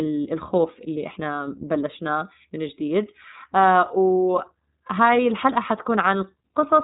الخوف اللي إحنا بلشناه من جديد آه وهاي الحلقة حتكون عن قصص